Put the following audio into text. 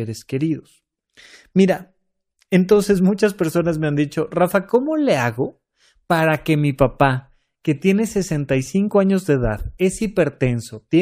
seres queridos. Mira, entonces muchas personas me han dicho, Rafa, ¿cómo le hago para que mi papá que tiene 65 años de edad, es hipertenso,